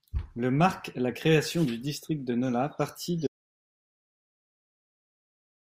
Le marque la création du District de Nola, partie de